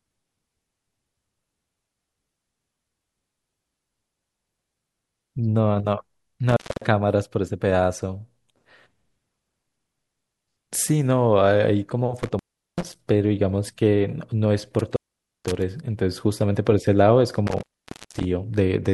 No, no, no cámaras por ese pedazo. Sí, no, hay hay como pero digamos que n- no es por sectores. Entonces, justamente por ese lado es como vacío de, de